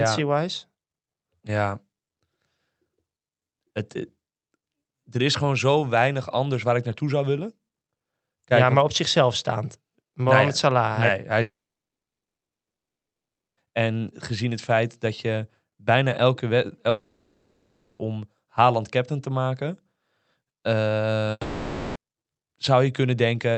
Fantasy-wise? Ja. Het, het, er is gewoon zo weinig anders waar ik naartoe zou willen. Kijk, ja, maar op zichzelf staand. Mohamed nou nee, hij En gezien het feit dat je bijna elke, elke om Haaland captain te maken, ehm, zou je kunnen denken: